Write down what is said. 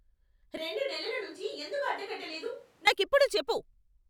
రెండు నెలల నుంచీ ఎందుకు అద్దె కట్టలేదు? నాకిప్పుడే చెప్పు.